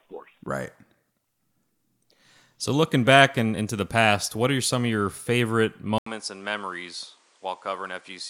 course. Right. So looking back and in, into the past, what are some of your favorite moments and memories while covering FGCU?